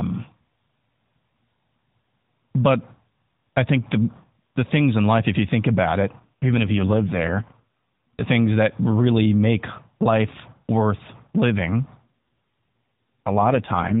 but I think the the things in life if you think about it, even if you live there, the things that really make life worth living a lot of times